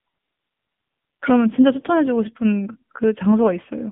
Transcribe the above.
그러면 진짜 추천해주고 싶은 그 장소가 있어요.